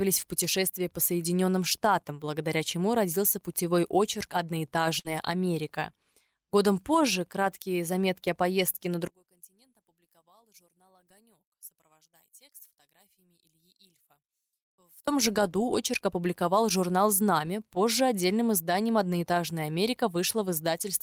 в путешествие по Соединенным Штатам, благодаря чему родился путевой очерк «Одноэтажная Америка». Годом позже краткие заметки о поездке на другой континент опубликовал журнал «Огонек», сопровождая текст фотографиями Ильи Ильфа. В том же году очерк опубликовал журнал «Знамя», позже отдельным изданием «Одноэтажная Америка» вышла в издательстве